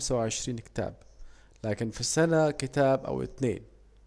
وعشرين كتاب، لكن في السنة كتاب او اتنين